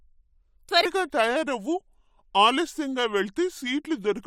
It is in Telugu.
త్వరగా తయారవు! ఆలస్యంగా వెళితే సీట్లు